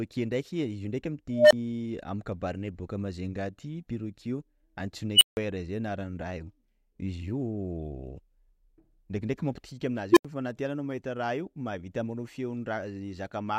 Perroquet ndraiky! izy io ndraiky aminy aminy kabarinay boaka Majunga ty, Peroque antsonay koera zay anaran'ny raha io, izy io ndraikindraiky mapitokiky aminazy kôfa anaty ala anao mahita raha io mahavita manao feo raha, i zaka maro,